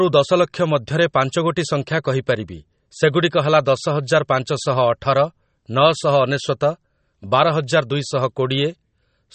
ଦଶଲକ୍ଷ ମଧ୍ୟରେ ପାଞ୍ଚଗୋଟି ସଂଖ୍ୟା କହିପାରିବି, ସେଗୁଡ଼ିକ ହେଲା ଦଶହଜାର ପାଞ୍ଚଶହ ଅଠର, ନଅଶହ ଅନେଶ୍ୱତ, ବାରହଜାର ଦୁଇଶହ କୋଡ଼ିଏ,